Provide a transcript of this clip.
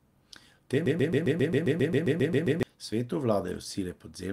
V tem svetu vladajo sile podzemlja